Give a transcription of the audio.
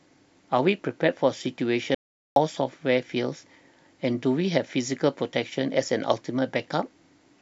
are we prepared for a situation all software fails and do we have physical protection as an ultimate backup